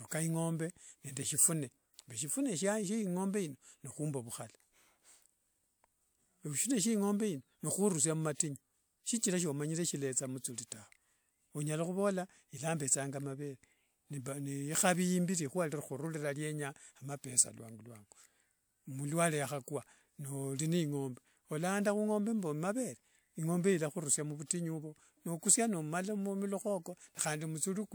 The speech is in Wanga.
Ruka ingombe nende shifune. Eshifune shianze shie ingombe ino n khumba ovhukhala. shichira shomanyire shialetha muthuli tawe. Onyala khuvola yalembethanga amavere ikhavi imbii likhua likhurulira lienya amapesa vhwangu vhwangu. Mulwale yakhakwa noliningombe, walandira khungombe mbu amavere. Ingombe yalakhurusia mvutinyu ovo nokusia nomala mulukha okoo handi muthuli okula